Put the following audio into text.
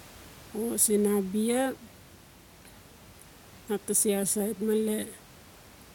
o sin abia uta se asait male